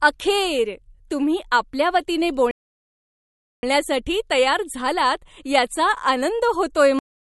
अखेर! तुम्ही आपल्या वतीने बोलण्यासाठी तयार झालात याचा आनंद होतोय